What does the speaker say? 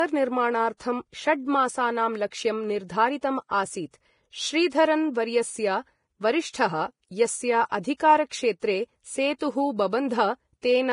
पुनर्निर्माणार्थं षड्मासानां लक्ष्यं निर्धारितम् आसीत्, श्रीधरन् वर्यस्य वरिष्ठः, यस्य अधिकारक्षेत्रे सेतुः बबन्ध, तेन